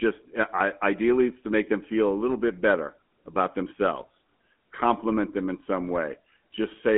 just uh, ideally it's to make them feel a little bit better about themselves. Compliment them in some way. Just say